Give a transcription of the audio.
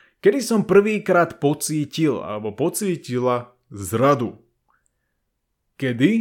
Kedy som prvýkrát pocítil alebo pocítila zradu, Kedy